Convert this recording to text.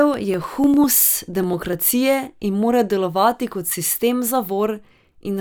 je humus demokracije in mora delovati kot sistem zavor in